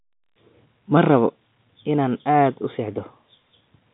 Ma rabo inaan aad u seexdo.